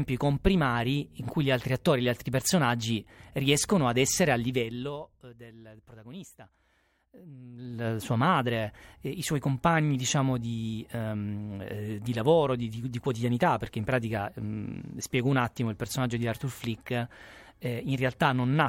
i comprimari, in cui gli altri attori, gli altri personaggi riescono ad essere a livello eh, del protagonista. Eh, sua madre, eh, i suoi compagni diciamo di, ehm, eh, di lavoro, di, di, di, quotidianità, perché in pratica ehm, spiego un attimo il personaggio di Arthur Flick eh, in realtà non